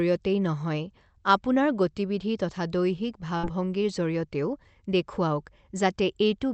জৰিয়তেই নহয় আপোনাৰ গতিবিধি তথা দৈহিক ভাৱ-ভঙ্গীৰ জৰিয়তেও দেখুৱাওক যাতে এইটো